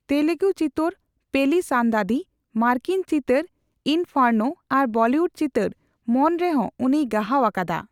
ᱛᱮᱞᱮᱜᱩ ᱪᱤᱛᱟᱹᱨ, ᱯᱮᱞᱤ ᱥᱟᱱᱫᱟᱫᱤ, ᱢᱟᱨᱠᱤᱱ ᱪᱤᱛᱟᱹᱨ, ᱤᱱᱯᱷᱟᱨᱱᱳ ᱟᱨ ᱵᱚᱞᱤᱭᱩᱰ ᱪᱤᱛᱟᱹᱨ, ᱢᱚᱱ ᱨᱮᱦᱳᱸ ᱩᱱᱤᱭ ᱜᱟᱦᱟᱣ ᱟᱠᱟᱫᱟ ᱾